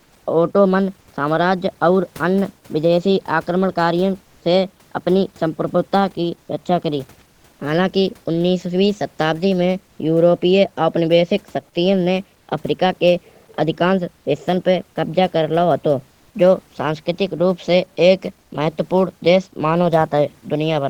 ओटोमन साम्राज्य और अन्य विदेशी आक्रमण कारीं से अपनी सफलता की रक्षा करी। हालांकि उन्नीसवी सताब्दी में यूरोपीय उपनिवेशक शक्तियन में अफ्रीका के अधिकांश हिस्सन पे कब्जा कर लाओ हतो। जो सांस्कृतिक रूप से एक महत्त्वपूर्ण देश मानो जात है दुनिया भर